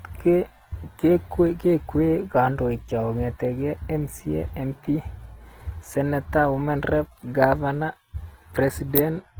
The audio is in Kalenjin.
ke kekue kekuen kondoikiok kong'eten kei MCA, Mp, Senator, Woman rep , Governor , President